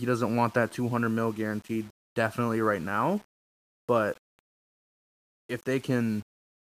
he doesn't want that 200 mil guaranteed definitely right now, but if they can